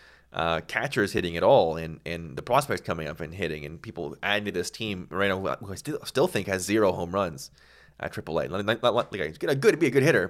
uh, catchers hitting at all and and the prospects coming up and hitting and people adding to this team. Moreno, who I still still think has zero home runs at AAA. Not, like he's gonna good be a good hitter,